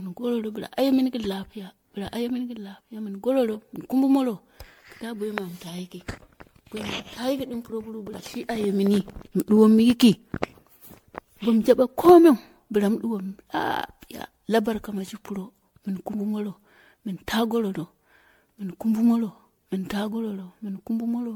ayemɨni gɨn lapiya bɨla ayemɨni gɨn lapiya bɨla a yemɨni mɨ gororo mɨn kumbummoro kada noimɨ am ta yiki. boimɨ am tayiki ɗɨm. puroguruwu bɨla shi ayemɨni mɨ ɗuwomu yiki bom jaɓe komeu bɨlamu. ɗuwo mu lafya la barka mɨ ji puro mɨn kumbumoro mɨn ta gororo mɨn kumbumoro mɨn ta gororo mɨn kumburomoro